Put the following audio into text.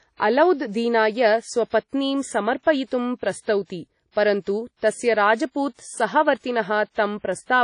अलौद् दीनाय स्वपत्नीं समर्पयितुं प्रस्तौति, परन्तु तस्य राजपूत सहवर्तिनः तं प्रस्तावं